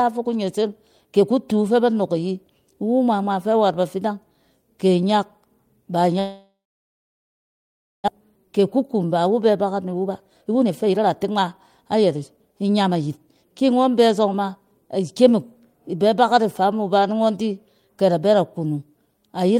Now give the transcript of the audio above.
fi ku nyeseng kɛ kutu fɛ ban ok ayi. Iwu ngma ngma fɛ wat bafidang. Ke inyak, ba inyak ke kukum, ba wu bɛ bakat ni wu ba iwune fɛ yet aratek ngma ayɛt inyam ayit. Ki ngɔn bɛ zɔng ma, ikyɛm ibɛ bakat a faam wu ba ni ngɔn di kɛ a da bɛ da kunung. Ayet